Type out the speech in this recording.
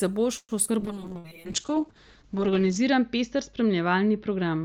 za boljšo oskrbo novorojenčkov, bo organiziran pester spremljevalni program.